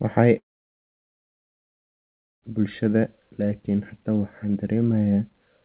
"Waxay bulshada, laakiin hadda waxaan dareemayaa